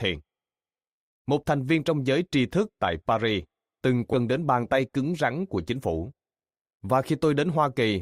thiện. Một thành viên trong giới tri thức tại Paris từng quả cần đến bàn tay cứng rắn của chính phủ. Và khi tôi đến Hoa Kỳ